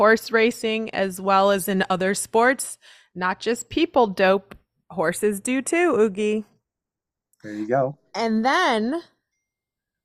horse racing as well as in other sports, not just people dope, horses do too, Ougi. There you go. And then